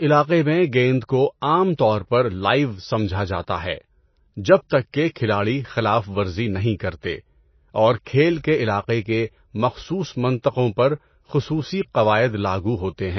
علاقے میں گیند کو عام طور پر لائیو سمجھا جاتا ہے، جب تک کہ کھلاڑی خلاف ورزی نہیں کرتے اور کھیل کے علاقے کے مخصوص منطقوں پر خصوصی قواعد لاگو ہوتے